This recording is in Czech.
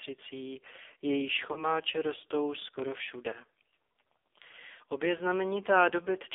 ostřicí, jejíž chomáče rostou skoro všude. Obě znamenitá